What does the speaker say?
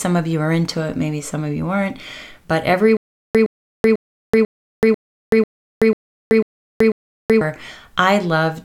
some of you are into it, maybe some of you aren't, but every I love